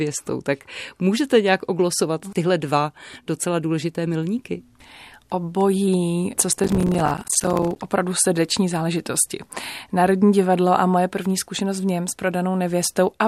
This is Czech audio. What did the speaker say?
nevěstou. Tak můžete nějak oglosovat sledovat tyhle dva docela důležité milníky? Obojí, co jste zmínila, jsou opravdu srdeční záležitosti. Národní divadlo a moje první zkušenost v něm s prodanou nevěstou a